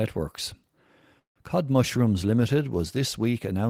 networks. Codd Mushrooms Limited was this week announced